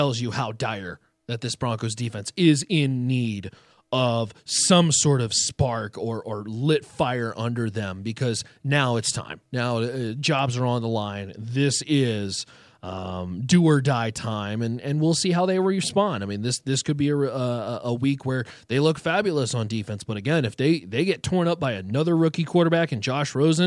tells you how dire that this Broncos defense is in need of some sort of spark or, or lit fire under them because now it's time. Now uh, jobs are on the line. This is um, do or die time, and, and we'll see how they respond. I mean, this this could be a, a, a, week where they look fabulous on defense, but again, if they they get torn up by another rookie quarterback and Josh Rosen,